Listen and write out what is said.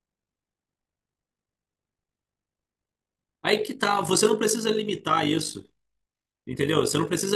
Aí que tá, você não precisa limitar isso, entendeu? Você não precisa